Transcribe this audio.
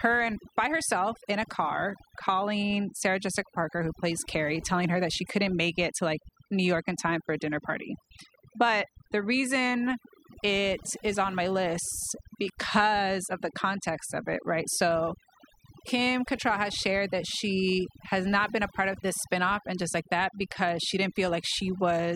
her and by herself in a car calling Sarah Jessica Parker, who plays Carrie, telling her that she couldn't make it to like New York in time for a dinner party. But the reason it is on my list because of the context of it, right? So Kim Cattrall has shared that she has not been a part of this spinoff and just like that because she didn't feel like she was